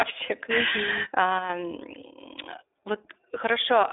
Вот хорошо, а